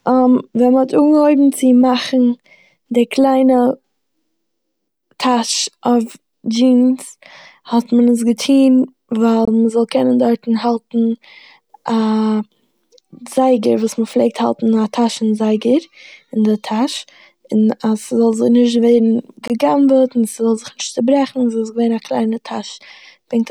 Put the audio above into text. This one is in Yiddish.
ווען מ'האט אנגעהויבן צו מאכן די קליינע טאש אויף דשינס האט מען עס געטון ווייל מ'זאל קענען דארט האלטן א זייגער וואס מ'פלעגט האלטן א טאשן זייגער אין די טאש, און אז ס'זאל נישט ווערן געגנבעט און ס'זאל זיך נישט צוברעכן איז עס געווען אין א קליינע טאש פונקט